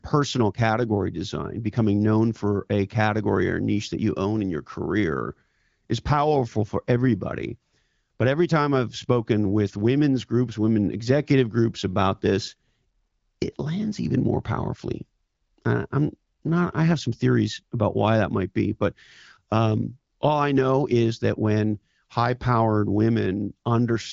personal category design, becoming known for a category or niche that you own in your career, is powerful for everybody. But every time I've spoken with women's groups, women executive groups about this, it lands even more powerfully uh, I'm not. I have some theories about why that might be, but um, all I know is that when high-powered women